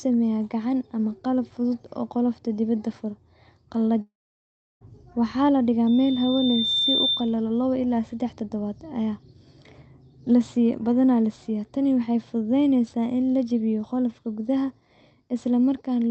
sameeya gacan ama qalab fudud oo qolofka dibada furo, qalajinta, waxa ladhiga Mel hawa leh si u uqalalo labo ila sedex tadabad, badan lasiya, tani waxay fududeyneysa ini lajebiyo qolofka gudaha isla markana